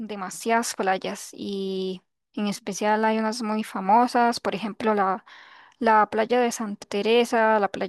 demasiadas playas y en especial hay unas muy famosas, por ejemplo la la playa de Santa Teresa, la playa